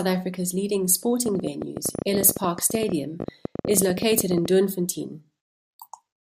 Africa's leading sporting venues, Ellis Park Stadium, is located in Doornfontein.